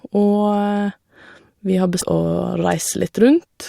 Og vi har å reise litt rundt.